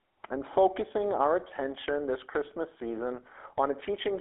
and focusing our attention this Christmas season on a teaching